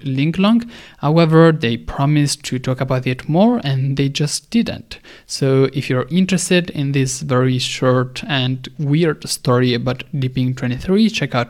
Linglong. However, they promised to talk about it more and they just didn't. So, if you're interested in this very short and weird story about Deepin 23, check out